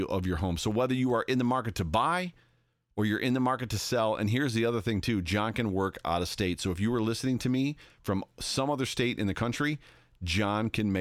of your home. So whether you are in the market to buy or you're in the market to sell, and here's the other thing too, John can work out of state. So if you were listening to me from some other state in the country, John can make